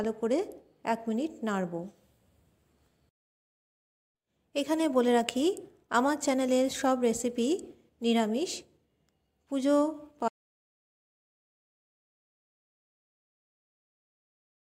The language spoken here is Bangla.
ভালো করে এক মিনিট নাড়ব এখানে বলে রাখি আমার চ্যানেলের সব রেসিপি নিরামিষ পুজো